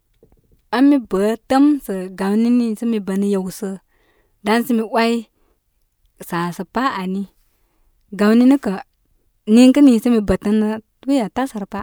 Ən mi bə' təəm sə' gawni nii sə mi bənə yewsə' dansə' mi wai sa sə pa ani. Gawni nə kə' niŋkə nii sə mi bətənə tuya tasha rə pa